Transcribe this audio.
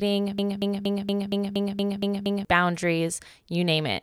dating, boundaries you name it.